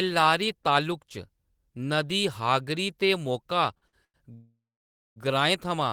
बेल्लारी तालुक च, नदी हागरी ते मोका ग्राएं थमां